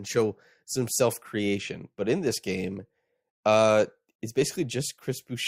show some self creation. But in this game, uh, it's basically just Chris